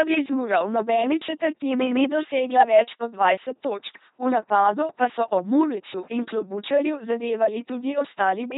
Vizura v nobeni četrtini ni dosegla več kot dvajset točk, v napadu pa so ob Muriću in Klobučarju zadevali tudi ostali